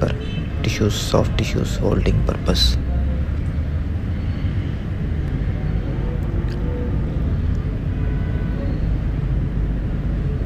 Tissues, soft tissues, holding purpose.